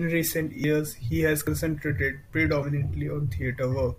recent years he has concentrated predominantly on theatre work.